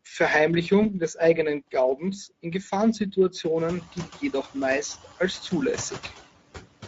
Verheimlichung des eigenen Glaubens in Gefahrensituation gilt jedoch meist als zulässig.